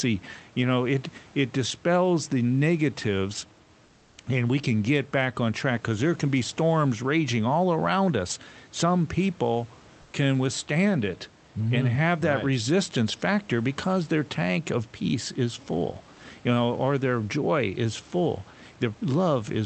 you know, it it dispels the negatives and we can get back on track because there can be storms raging all around us. Some people can withstand it mm-hmm. and have that right. resistance factor because their tank of peace is full you know, or their joy is full, their love is